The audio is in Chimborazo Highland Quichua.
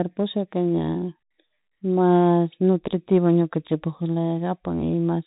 tarpushaña mas nutritivo ñukanchipuk lalagapan y mas